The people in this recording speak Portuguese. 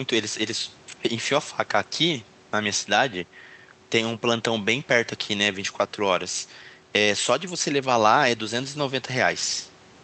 muito. Eles, eles enfiou a faca aqui na minha cidade. Tem um plantão bem perto aqui, né? vinte e quatro horas. É, só de você levar lá é 290 reais.